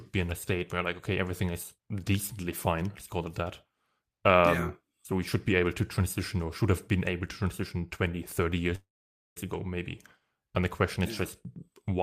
be in a state where, like, okay, everything is decently fine. Let's call it that. Um, yeah. So we should be able to transition, or should have been able to transition 20, 30 years ago, maybe. And the question is yeah. just